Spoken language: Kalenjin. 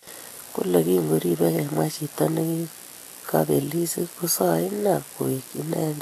Kole kingoribei kemwa chito ne kikebelis kisoei inne koek inendet